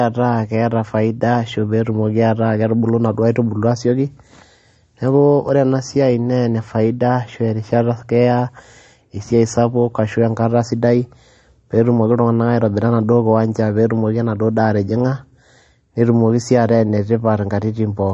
ataa keeta faida ashu peetumoki ataa ketubulu naduo aitubulu aasioki. Neeku ore ena siai nee ene faida ashu erishata keya esiai sapuk ashu enkata sidai peetumoki iltung'anak aitobira enaduo kiwanja, peetumoki enaduo daa atijing'a netumoki sii ataa ene tipat nkatitin